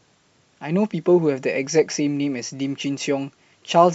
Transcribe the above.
I know People Who Have The exact same name as Lim Chin Siong Charles